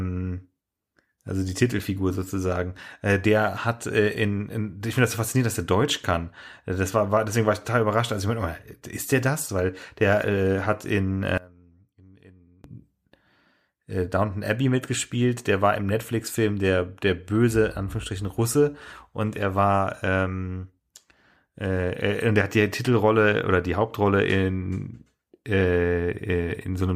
Ähm, also die Titelfigur sozusagen, äh, der hat äh, in, in ich finde das so faszinierend, dass der Deutsch kann. Äh, das war, war deswegen war ich total überrascht. Also ich meine, oh, ist der das? Weil der äh, hat in ähm, in, in äh, Downton Abbey mitgespielt. Der war im Netflix-Film der der böse Anführungsstrichen Russe und er war ähm, äh, äh und er hat die Titelrolle oder die Hauptrolle in äh, äh, in so einem